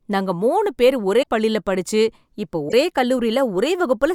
நாங்க மூணு பேர் ஒரே பள்ளில படிச்சு இப்ப ஒரே கல்லூரில ஒரே வகுப்புல